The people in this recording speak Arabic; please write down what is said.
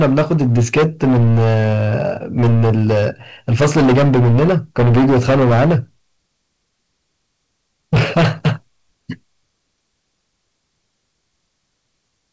بناخد الديسكات من آه، من ال- الفصل اللي جنب مننا كانوا بييجوا يتخانقوا معانا